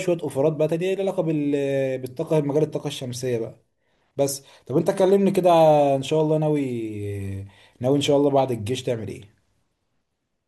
شويه اوفرات بقى تانية ليها علاقه بال- بالطاقه مجال الطاقه الشمسيه بقى بس طب انت كلمني كده ان شاء الله ناوي ناوي ان شاء الله بعد الجيش تعمل ايه